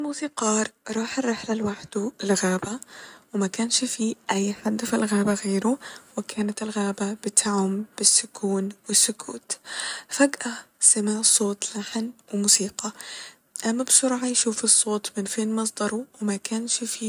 موسيقار راح رحلة لوحده لغابة ومكنش في أي حد ف الغابة غيره وكانت الغابة بتعم بالسكون والسكوت فجأة سمع صوت لحن وموسيقى قام بسرعة يشوف الصوت من فين مصدره ومكنش في